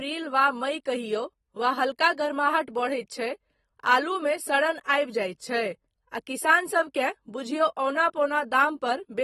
अप्रिल वा मई कहियौ वा हल्का गर्माहट बढ़ैत छै, आलूमे सड़न आबि जाइत छै आ किसानसबकेँ बुझियौ औना पौना दामपर